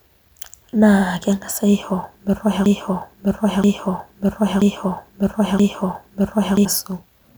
naa keng'as aisho metoosho aakesu